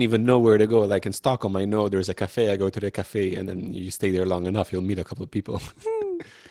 even know where to go. Like in Stockholm, I know there's a cafe. I go to the cafe, and then you stay there long enough, you'll meet a couple of people.